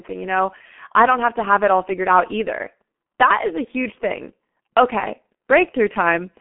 you know? I don't have to have it all figured out either. That is a huge thing. Okay, breakthrough time.